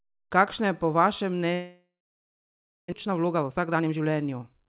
Kakšna je po vašem mnenju ključna vloga v vsakdanjem življenju?